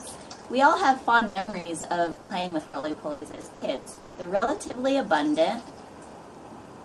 We all have fond memories of playing with roly-polies as kids. They're relatively abundant,